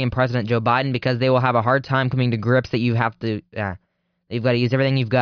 and President Joe Biden because they will have a hard time coming to grips that you have to, uh, you've got to use everything you've got,